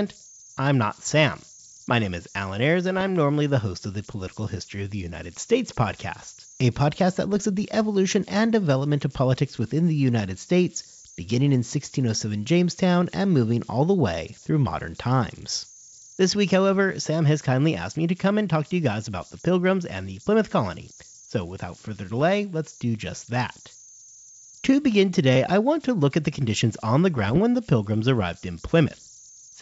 I'm not Sam. My name is Alan Ayres, and I'm normally the host of the Political History of the United States podcast, a podcast that looks at the evolution and development of politics within the United States, beginning in 1607 Jamestown and moving all the way through modern times. This week, however, Sam has kindly asked me to come and talk to you guys about the Pilgrims and the Plymouth Colony. So, without further delay, let's do just that. To begin today, I want to look at the conditions on the ground when the pilgrims arrived in Plymouth.